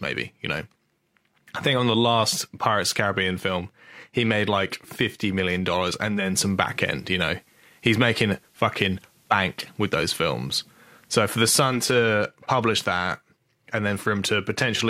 maybe, you know. I think on the last Pirates Caribbean film, he made like fifty million dollars and then some back end. You know, he's making fucking bank with those films. So for the Sun to publish that, and then for him to potentially